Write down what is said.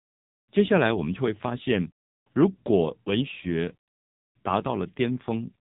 接下来我们就会发现，如果文学达到了巅峰，